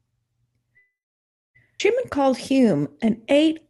Truman called Hume an eight